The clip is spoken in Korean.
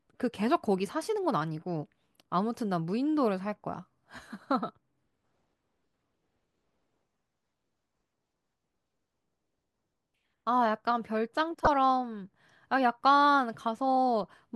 그 계속 거기 사시는 건 아니고 아무튼 난 무인도를 살 거야. 아, 약간 별장처럼, 아, 약간 가서